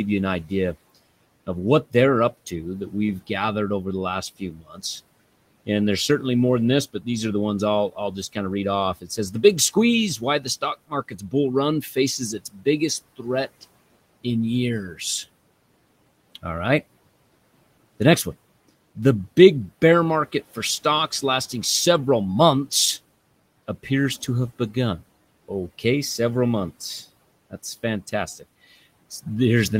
you an idea of what they're up to that we've gathered over the last few months. And there's certainly more than this, but these are the ones I'll, I'll just kind of read off. It says The Big Squeeze Why the Stock Market's Bull Run Faces Its Biggest Threat in Years. All right. The next one The Big Bear Market for Stocks Lasting Several Months Appears to Have Begun. Okay, several months. That's fantastic. Here's the next